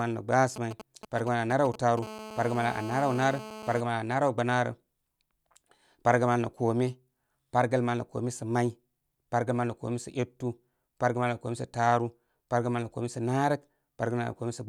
mal nə' naraw taaru, pargəl mal nə anaraw naa rək pargəl mal nə' kome. Pargəl mal nə kəme sa may pargəl mal nə' kome sa etu, pargəl mal nə kome sa taatu, pargəl mal nə kome sa naarək, pargal mal nə kome sa